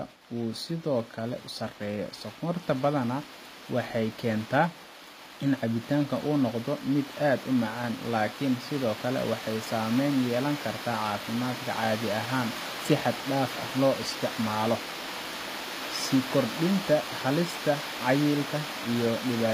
uu sidoo kale sarreeyo. Sonkorta badan waxay keentaa in cabitaankan uu noqdo mid aad u macaan, laakiin sidoo kale waxay saamayn ku yeelan kartaa caafimaadka haddii si xad dhaaf ah loo isticmaalo, sida kordhinta halista cayilka iyo